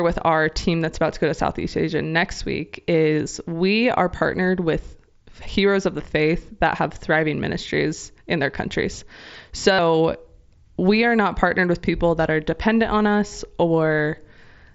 with our team that's about to go to Southeast Asia next week is we are partnered with heroes of the faith that have thriving ministries in their countries. So we are not partnered with people that are dependent on us or